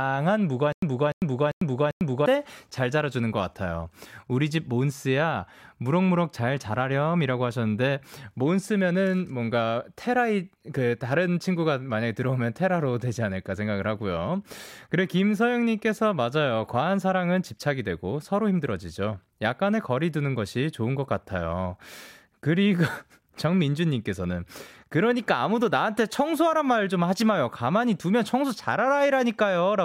적당한 무관심과 때 잘 자라주는 것 같아요. 우리 집 몬스야 무럭무럭 잘 자라렴이라고 하셨는데 몬스면은 뭔가 테라이 그 다른 친구가 만약에 들어오면 테라로 되지 않을까 생각을 하고요. 그래 김서영님께서 맞아요. 과한 사랑은 집착이 되고 서로 힘들어지죠. 약간의 거리 두는 것이 좋은 것 같아요. 그리고 정민주님께서는 그러니까 아무도 나한테 청소하란 말 좀 하지 마요. 가만히 두면 청소 잘하라이라니까요라고